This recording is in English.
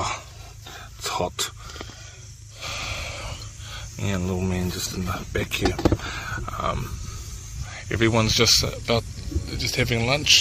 Oh, it's hot. Yeah, little man just in the back here. Um, everyone's just uh, about just having lunch.